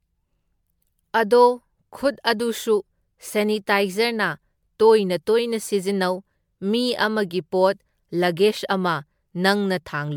ꯑꯗꯣ ꯈꯨꯠ ꯑꯗꯨꯁꯨ ꯁꯦꯅꯤꯇꯥꯏꯖꯔꯅ ꯇꯣꯏꯅ ꯇꯣꯏꯅ ꯁꯤꯖꯤꯟꯅꯧ, ꯃꯤ ꯑꯃꯒꯤ ꯄꯣꯠ ꯂꯒꯦꯁ ꯑꯃ ꯅꯪꯅ